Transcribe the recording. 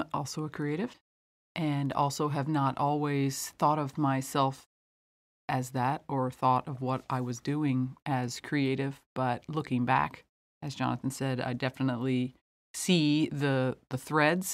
also a creative and also have not always thought of myself as that or thought of what I was doing as creative. But looking back, as Jonathan said, I definitely see the the threads